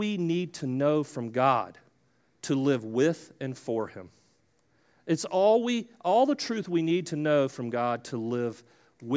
we need to know from God to live with and for Him. It's all, we, all the truth we need to know from God to live